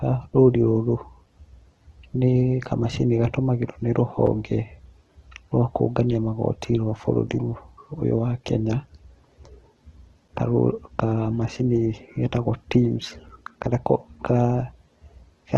rũri rũrũ ni kamachini gatũmagirũo nĩ rũhonge rwa kũũngania magoti rwa bũrũri ũyũ wa Kenya. Kamachini getagwo Tims karĩa